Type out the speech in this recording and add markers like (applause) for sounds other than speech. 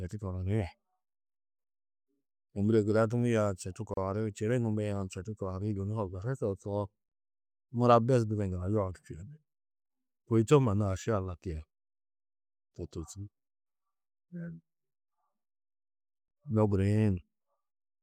četu kohuri, ômure guda numia-ã ni četu kohuri, čêne numia-ã ni četu kohuri. Yunu horgusu turo čûwo mura bes bugi-ĩ gunna yohudu tiyendi. Kôi to mannu aši Alla tiye, to tûrtu. (unintelligible) (unintelligible) turiĩ